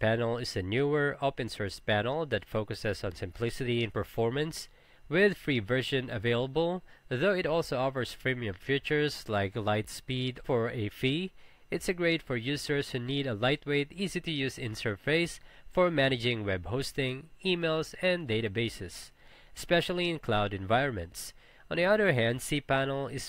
CyberPanel is a newer open source panel that focuses on simplicity and performance with free version available, though it also offers freemium features like LiteSpeed for a fee it's a great for users who need a lightweight, easy-to-use interface for managing web hosting, emails, and databases, especially in cloud environments. On the other hand, cPanel is